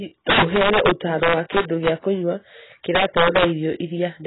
Hihi no ũheane ũtaaro wa kĩndũ gĩa kũnyua kĩratwarana na irio iria